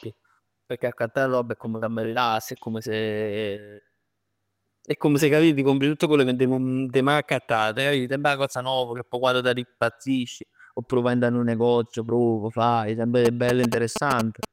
Pecchè accattà 'a robb è comm ca' m' rilass, è comm se, è comm se capi ti compri tutto quello cà nun t' 'e maj accattat. Capì semp 'a cosa nov, cà poj quann t'arriv impazzisci, oppure vai dint 'a 'nu negozio, pruov, faj. Semp bello e interessante.